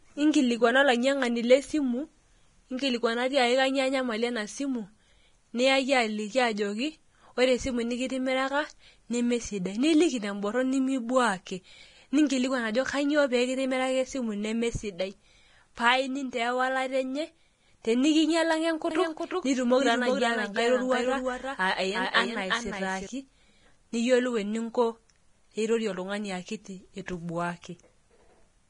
Inkilikuana olainy'iang'ani le esimu, inkilikuana tiaki kainyioo enyamali ena simu niyaki aliki ajoki ore esimu nikitimiraka nemesidai, niliki te emborron nimibuaki, ninkilikuan ajo kainyioo peekitimiraka esimu nemesidai. Paa ining' taa ewalata enye, tenikinyialaka enkutuk nitumoki taa naaji ayawa enkai roruata enaa aisitaaki. Niyiolou eninko pee irorie oltung'ani akiti itu ibuaki.